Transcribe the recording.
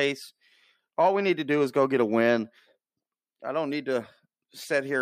place. All we need to do is go get a win. I don't need to sit here